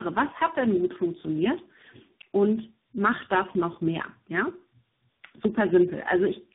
Was hat denn gut funktioniert? Und mach das noch mehr, ja? Super simpel. Also ich